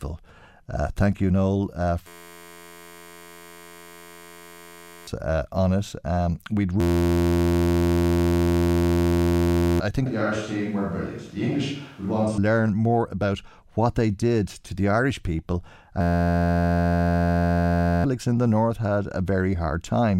Uh, thank you, Noel, uh, for uh, on it. Um, we'd I think the Irish team were brilliant. The English would want to learn more about what they did to the Irish people and Catholics in the North had a very hard time.